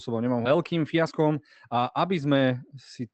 nemám veľkým fiaskom a aby sme si